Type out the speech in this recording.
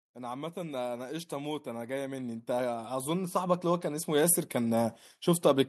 انا عامة انا قشطة موت انا جاية مني انت اظن صاحبك اللي هو كان اسمه ياسر كان آه، شفته قبل